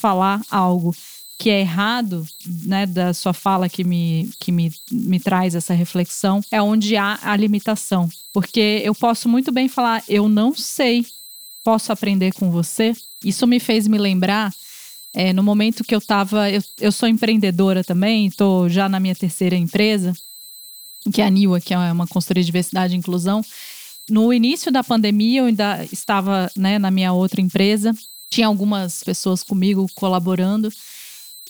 falar algo que é errado, né, da sua fala que me, que me, me traz essa reflexão, é onde há a limitação. Porque eu posso muito bem falar, eu não sei, posso aprender com você? Isso me fez me lembrar é, no momento que eu estava, eu, eu, sou empreendedora também, estou já na minha terceira empresa, que é a NIWA, que é uma consultoria de diversidade e inclusão. No início da pandemia, eu ainda estava né, na minha outra empresa, tinha algumas pessoas comigo colaborando,